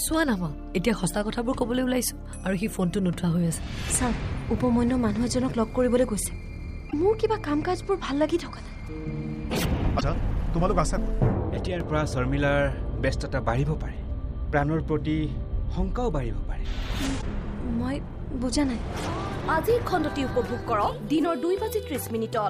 চোৱা নামা এতিয়া সঁচা কথাবোৰ ক'বলৈ ওলাইছোঁ আৰু সি ফোনটো নোঠোৱা হৈ আছে ছাৰ উপমন্য মানুহ এজনক লগ কৰিবলৈ গৈছে মোৰ কিবা কাম কাজবোৰ ভাল লাগি থকা নাই আচ্ছা তোমালোক আছা এতিয়াৰ পৰা শৰ্মিলাৰ ব্যস্ততা বাঢ়িব পাৰে প্ৰাণৰ প্ৰতি শংকাও বাঢ়িব পাৰে মই বুজা নাই আজিৰ খণ্ডটি উপভোগ কৰক দিনৰ দুই বাজি ত্ৰিছ মিনিটত